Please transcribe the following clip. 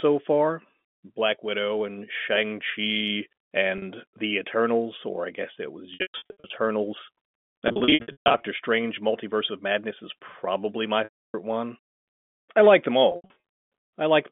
so far, Black Widow and Shang-Chi and The Eternals, or I guess it was just Eternals. I believe that Doctor Strange Multiverse of Madness is probably my one. I like them all. I liked